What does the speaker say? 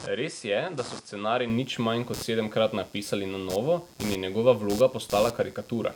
Res je, da so scenarij nič manj kot sedemkrat napisali na novo in je njegova vloga postala karikatura.